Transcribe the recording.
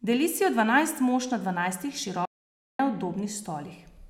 Deli si jo dvanajst mož na dvanajstih širokih, neudobnih stolih.